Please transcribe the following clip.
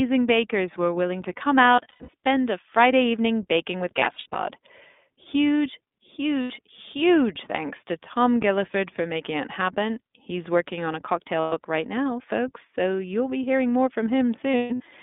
bakers were willing to come out and spend a Friday evening Baking with Gastropod. Huge, huge, huge thanks to Tom Gilliford for making it happen He's working on a cocktail book right now, folks, so you'll be hearing more from him soon.